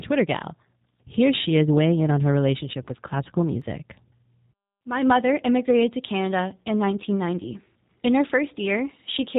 Twitter gal. Here she is weighing in on her relationship with classical music. My mother immigrated to Canada in 1990. In her first year, she carried